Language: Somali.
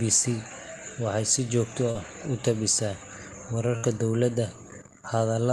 waxay si joogto ah u tabisaa wararka dowladda, hadallada